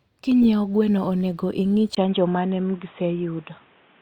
Kinyieo gweno onego ingii chanjo mane mgiseyudo